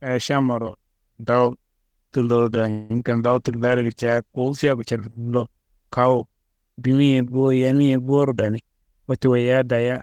ašemmaro kuntawu tulloro dami, kuntawu tullo adi guljaya, kowu feku callo, kawu bimi ye bo, yemi ye boro dami. Wote woyiya dayiya,